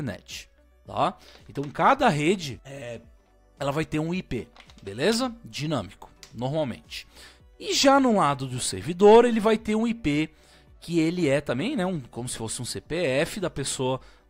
internet, tá? Então cada rede é, ela vai ter um IP, beleza? Dinâmico, normalmente. E já no lado do servidor ele vai ter um IP que ele é também, né, um, como se fosse um CPF da pessoa